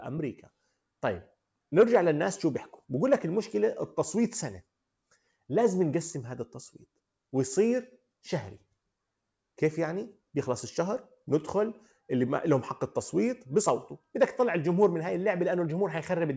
امريكا طيب نرجع للناس شو بيحكوا بقول لك المشكله التصويت سنه لازم نقسم هذا التصويت ويصير شهري كيف يعني بيخلص الشهر ندخل اللي ما لهم حق التصويت بصوتوا بدك تطلع الجمهور من هاي اللعبه لانه الجمهور حيخرب